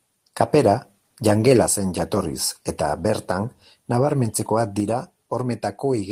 Kapera jangela zen jatorriz, eta, bertan, nabarmentzekoak dira hormetako